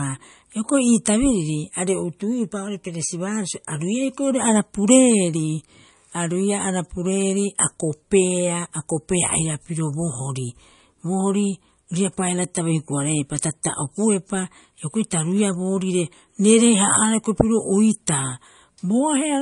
Hioko'i ii tabiriri aarei o utuiupa oo'ore peresibaarusu, a ruiia hioko'i oo'ore arapureeri, a ruiia arapureeri a kopeea- a kopeea airaba pirio bo hori, ori'iira paelat ta bai huku- hareepa ta opuepa hioko'i ta ruiia boorire reeree- haa'aahara hioko'i pirio oitaa. Bo ahe'a